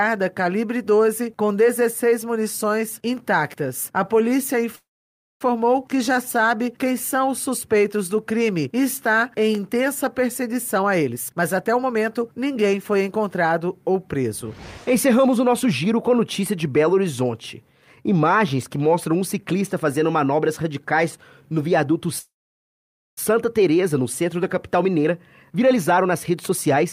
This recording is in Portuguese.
calibre 12 com 16 munições intactas. A polícia informou que já sabe quem são os suspeitos do crime e está em intensa perseguição a eles, mas até o momento ninguém foi encontrado ou preso. Encerramos o nosso giro com a notícia de Belo Horizonte imagens que mostram um ciclista fazendo manobras radicais no viaduto Santa Teresa, no centro da capital mineira, viralizaram nas redes sociais